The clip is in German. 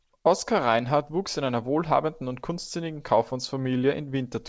Oskar Reinhart wuchs in einer wohlhabenden und kunstsinnigen Kaufmannsfamilie in Winterthur